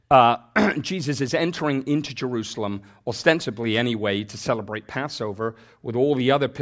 uh, Jesus is entering into Jerusalem, ostensibly anyway, to celebrate Passover with all the other